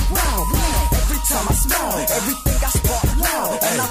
wow. Every time I smile, everything.